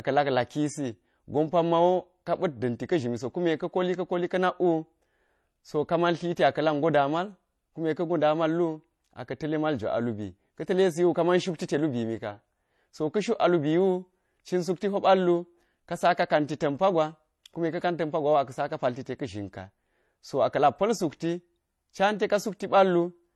ka̱ lak laki si gon pamma wo ka ɓa̱t da̱nti ka̱ zhimi so kuma ka̱ koli ka̱ koli ka̱ nakwu so ka man tliti a ka lak ngo da mal kume ka̱ ngo da mal wu aka̱ ta̱le mal jwa a lubi ka̱ ta̱le siwo ka man shuk te lubi mika so ka̱ shuk alubi wu cin sukti ho balwu ka saka kanti ta̱mpa gwa kume ka̱ kan ta̱mpagwawu ka man pal ti te ka̱ zhinka so aka̱ lak pa̱l sukti can teka sukti balwu